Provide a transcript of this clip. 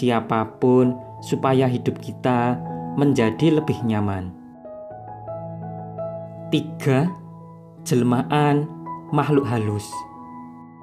siapapun, supaya hidup kita menjadi lebih nyaman. Tiga, jelmaan makhluk halus.